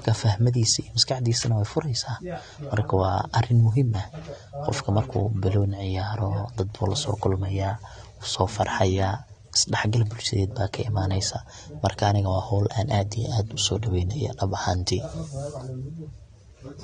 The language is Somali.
fahmaadisu iyo maskaxdiisu na way fureysa marka waa arin muhim ah qofka marku balooni ciyaaro dad bu lasookulmaya, wuu soo farxaya ,isdhaxgal bulshadeed ba ka imanaysa marka aniga waa howl an aad iyo aad uso dhaweynayo dabcaan dee.